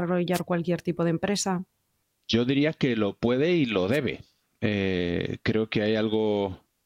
desarrollar cualquier tipo de empresa. Yo diría que lo puede y lo debe. Eh, creo que hay algo